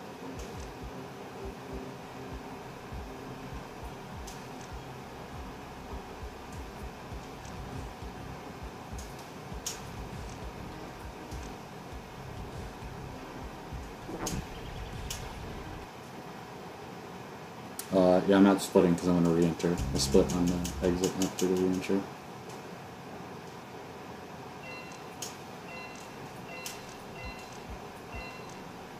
Yeah, I'm not splitting because I'm going to re-enter. I split on the exit after the re enter